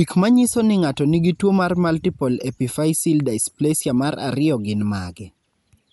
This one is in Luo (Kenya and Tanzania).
Gik manyiso ni ng'ato nigi tuwo mar multiple epiphyseal dysplasia mar ariyo gin mage?